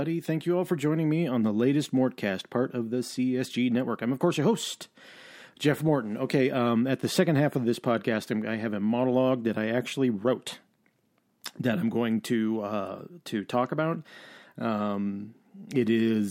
Thank you all for joining me on the latest Mortcast, part of the CSG network. I'm, of course, your host, Jeff Morton. Okay, um, at the second half of this podcast, I'm, i have a monologue that I actually wrote that I'm going to uh, to talk about. Um, it is